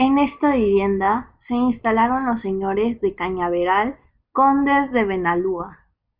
En esta vivienda se instalaron los señores de Cañaveral, Condes de Benalúa.